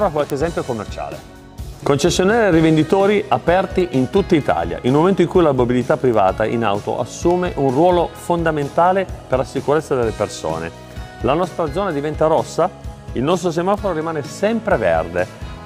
a qualche esempio commerciale. Concessionari e rivenditori aperti in tutta Italia, in un momento in cui la mobilità privata in auto assume un ruolo fondamentale per la sicurezza delle persone. La nostra zona diventa rossa, il nostro semaforo rimane sempre verde